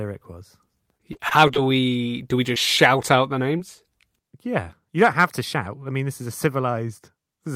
lyric was. How do we do? We just shout out the names. Yeah, you don't have to shout. I mean, this is a civilized. This is